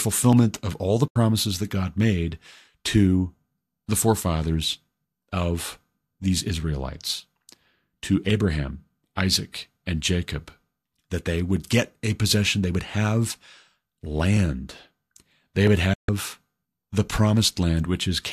fulfillment of all the promises that God made to the forefathers of these Israelites to Abraham, Isaac, and Jacob that they would get a possession, they would have land, they would have the promised land, which is